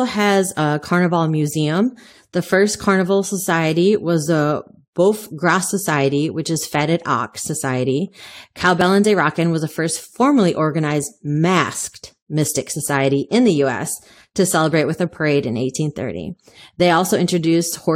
has a carnival museum. The first carnival society was the Boeuf Gras Society, which is fed at Ox Society. Cowbellion de Rakin was the first formally organized masked mystic society in the U.S. to celebrate with a parade in 1830. They also introduced